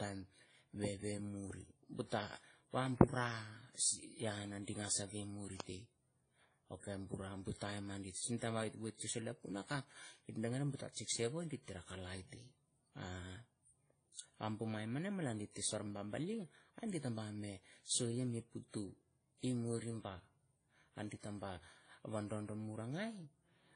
time wah weh murr, buh ta wah buh rah. hiyau dih gash weh murr teh ok buh rah hiandia gash ahe weh muerr teh ok burr teh, ok buarr bu tah malan dih. sim sim time eh woh tete soh leuga kaph. eh dangered bu tah tisik sehio giteh bah meh sorr keh mi phu tuhhimur buh ah gitah buh woncha murr geh